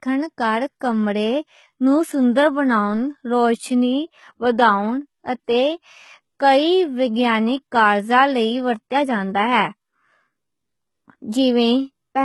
کمرے نوں سندر بناؤن، روشنی وداؤن اتے کئی وگیانک تے یوگک کارجاں لئی ورتیا جاندا ہے۔ جویں